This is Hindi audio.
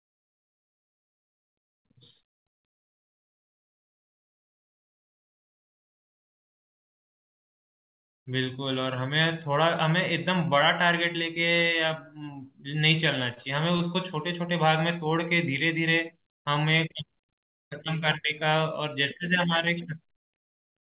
बिल्कुल और हमें थोड़ा हमें एकदम बड़ा टारगेट लेके या हम्म, नहीं चलना चाहिए हमें उसको छोटे छोटे भाग में तोड़ के धीरे धीरे हमें खत्म करने का और जैसे जैसे हमारे जी